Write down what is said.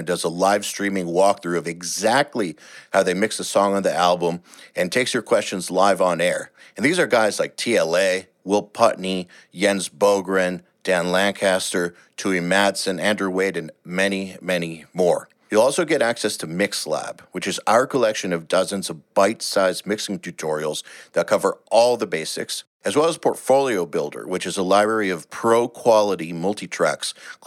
and does a live streaming walkthrough of exactly how they mix the song on the album and takes your questions live on air. And these are guys like TLA, Will Putney, Jens Bogren, Dan Lancaster, Tue Madsen, Andrew Wade, and many, many more. You'll also get access to MixLab, which is our collection of dozens of bite sized mixing tutorials that cover all the basics as well as Portfolio Builder, which is a library of pro quality multi tracks